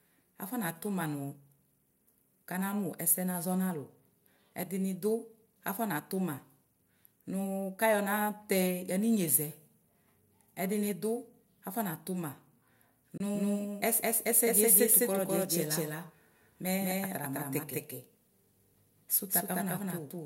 afɔ natʋ ma nʋ kanamʋ ɛsɛ nazɔ nʋ alʋ ɛdɩnɩ dʋ afɔna tʋma nʋ kayɔ natɛ yanʋ inyezɛ ɛdɩnɩ dʋ afɔnatʋ ma nʋ ɛsɛdɩ esetʋ kʋ ɔlɔdɩ ɛtsɛ la mɛ atanɩ la matɛ kɛ sʋt́a kʋ afɔnatʋ